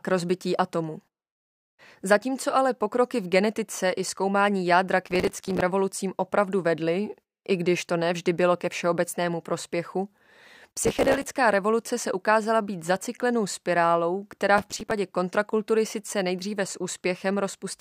k rozbití atomu. Zatímco ale pokroky v genetice i zkoumání jádra k vědeckým revolucím opravdu vedly, i když to nevždy bylo ke všeobecnému prospěchu, Psychedelická revoluce se ukázala být zacyklenou spirálou, která v případě kontrakultury sice nejdříve s úspěchem rozpustila